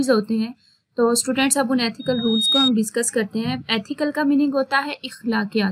होते हैं हैं तो स्टूडेंट्स अब उन एथिकल रूल्स को हम डिस्कस करते हैं एथिकल का मीनिंग होता है इखलाकियाती